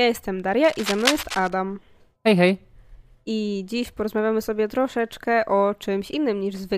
jestem Daria i ze mną jest Adam. Hej, hej. I dziś porozmawiamy sobie troszeczkę o czymś innym niż